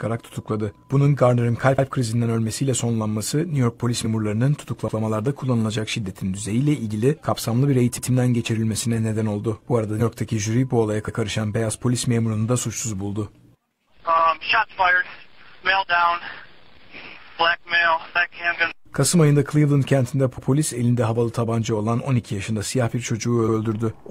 sıkarak tutukladı. Bunun Garner'ın kalp krizinden ölmesiyle sonlanması New York polis memurlarının tutuklamalarda kullanılacak şiddetin düzeyiyle ilgili kapsamlı bir eğitimden geçirilmesine neden oldu. Bu arada York'taki jüri bu olaya karışan beyaz polis memurunu da suçsuz buldu. Um, shots fired, male down, black male, black Kasım ayında Cleveland kentinde polis elinde havalı tabanca olan 12 yaşında siyah bir çocuğu öldürdü.